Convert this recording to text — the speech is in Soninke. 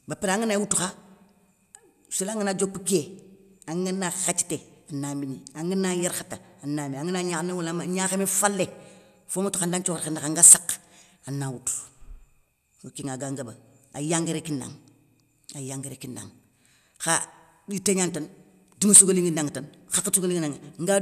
Ba paré angagna woutou kha, séla ngana diopa kiyé angana khathité, ana mini, angana yarkhata ana mini, angana gnakhama ana mini ana wala ma gnakhama falé foma tokho anda nthikou rékhé nakha anga sakha, ana woutou. Yo kén agan ngaba, ay yanguéré kinaŋa, ay yanguéré kinaŋa. Kha yité gnati tane, doussouga linŋi danŋa tane, hakhati sou ga sou nganagna nga